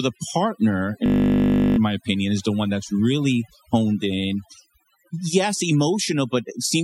the partner, in my opinion, is the one that's really honed in. Yes, emotional, but seems